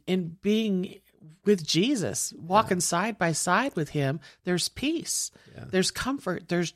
in being with Jesus, walking yeah. side by side with him, there's peace, yeah. there's comfort, there's